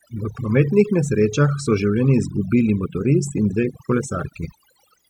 V prometnih nesrečah so življenje izgubili motorist in dve kolesarki.